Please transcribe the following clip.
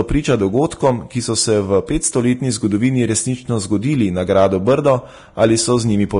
priča dogodkom, ki so se v petstoletni zgodovini resnično zgodili na gradu Brdo ali so z njim